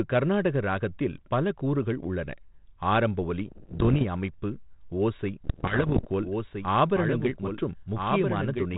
கர்நாடக ராகத்தில் பல கூறுகள் உள்ளன ஆரம்ப ஒலி, தொனி அமைப்பு, ஓசை, அளவுகோல், ஆபரணங்கள் மற்றும் முக்கியமான